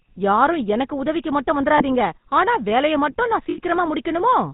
யாரும் எனக்கு உதவிக்கு மட்டும் வந்துறாதீங்க.. ஆனா வேலையை மட்டும் நான் சீக்கிரமா முடிக்கணுமோ?